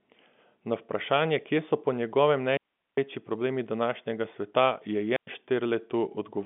Na vprašanje, kje so po njegovem največji problemi današnjega sveta, je Jenšterletu